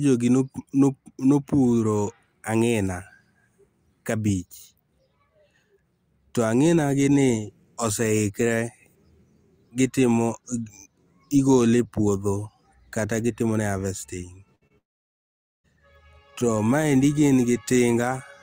jogi nopuro angi'na cabbage to angi'na gini ni oseikre gitimo gigole e puotho kata gitimone harvesting to mae endi gin gi tinga